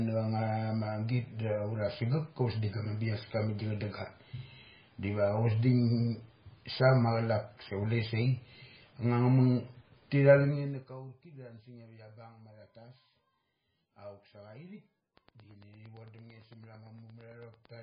na chama git da ura sa gek ura sagek ka vas ding na cha ma biaska ma gia cha dungga. Diva cha vas ding sa macha lak sa chule sai angnga cha mung ti thal nge na kaurki di thun sangnge veia bung ma tha thas. Auk sa cha ithik, din ni thi von dum nge sam ma mtha mumatha thop ta